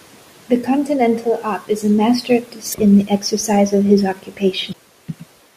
The Continental Op is a master of deceit in the exercise of his occupation.